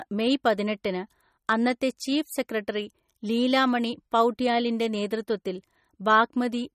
May പതിനെട്ടിന് അന്നത്തെ chief secretary Leela Mani പൗഡ്യാലിന്റെ നേതൃത്വത്തിൽ ബാഗ്മതി